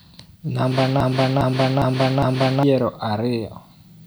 nambana piero ariyo